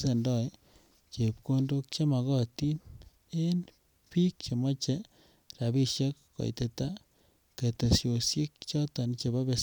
chepkondok chemagotin en biik chemoche rapisiek koitita ketesiosiek choto chebo